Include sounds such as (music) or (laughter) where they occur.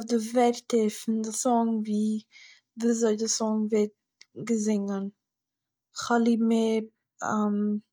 די ווערטער פון די סונג ווי, וויאזוי די סונג ווערט געזונגען, כ'האב ליב מער (hesitation)